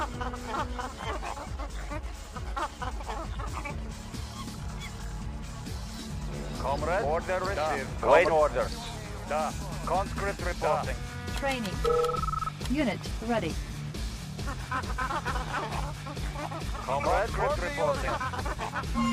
Comrade, order received. Comrade. Waiting order. Da. Conscript reporting. Da. Training. Unit ready. Comrade Conscript reporting.